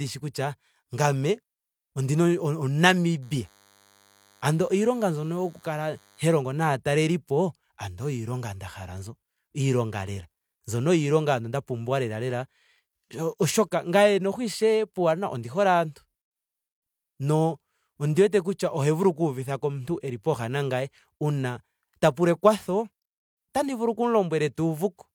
ndishi kutya ngame ondina omu namibia. Ando iilonga mbyo yoku kala he longo naatalelipo. andola oyo iilonga nda hala mbyo. Iilonga lela. Mbyono oyo iilonga nda pumbwa lela lela. pshoka ngame ishewe puuwanawa ondi hole aantu. No ondi wete kutya ohandi vulu okuuvithako omuntu eli pooha nangame. uuna ta pula ekwatho. otandi vulu oku mu lombwela eta uvuko.